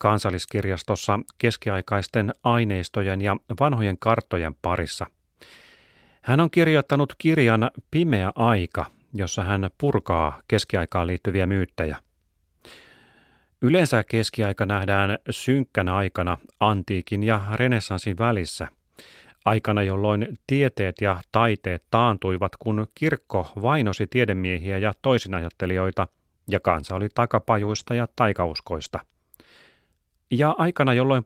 kansalliskirjastossa keskiaikaisten aineistojen ja vanhojen karttojen parissa. Hän on kirjoittanut kirjan Pimeä aika, jossa hän purkaa keskiaikaan liittyviä myyttejä – Yleensä keskiaika nähdään synkkänä aikana antiikin ja renessanssin välissä, aikana jolloin tieteet ja taiteet taantuivat, kun kirkko vainosi tiedemiehiä ja toisinajattelijoita ja kansa oli takapajuista ja taikauskoista. Ja aikana jolloin